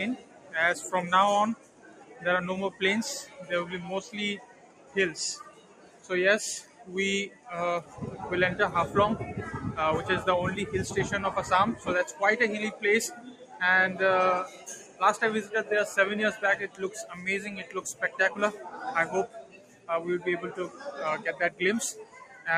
as from now on there are no more plains there will be mostly hills. So yes, we uh, will enter Haflong, uh, which is the only hill station of Assam. So that's quite a hilly place. And uh, last I visited there seven years back, it looks amazing. It looks spectacular. I hope uh, we will be able to uh, get that glimpse.